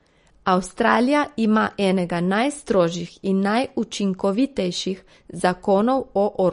Avstralija ima enega najstrožjih in najučinkovitejših zakonov o